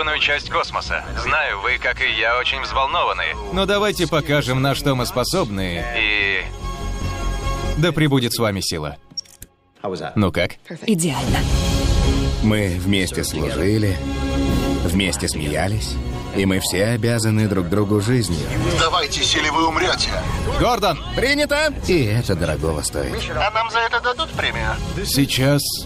часть космоса. Знаю, вы, как и я, очень взволнованы. Но давайте покажем, на что мы способны. И... Да прибудет с вами сила. Ну как? Идеально. Мы вместе служили, вместе смеялись. И мы все обязаны друг другу жизнью. Давайте, или вы умрете. Гордон, принято! И это дорогого стоит. А нам за это дадут премию? Сейчас